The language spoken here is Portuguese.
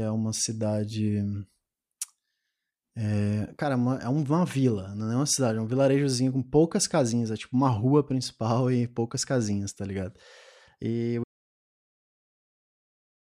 é uma cidade. É, cara, uma, é uma vila, não é uma cidade, é um vilarejozinho com poucas casinhas, é tipo uma rua principal e poucas casinhas, tá ligado? E o cidade